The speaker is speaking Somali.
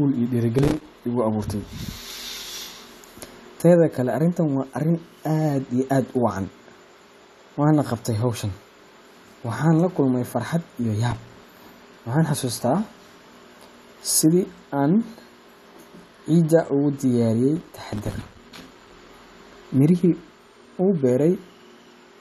guul iyo dhiirigelin igu abuurtay. Tedha kale arintan waa arin aad iyo aad u wacan wana qabtay hawshan, waxaan la kulmay farxad iyo yaab. Waxaan xasuustaa sidii aan ciidda ugu diyaariyay taxaddar, mirihii u beeray,